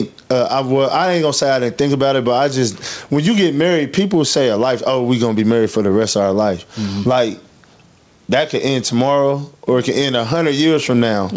uh, I well, I ain't gonna say I didn't think about it, but I just when you get married, people say a life, oh, we gonna be married for the rest of our life. Mm-hmm. Like that could end tomorrow or it could end a hundred years from now.